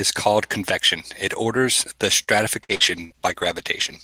is called convection, it orders the stratification by gravitation.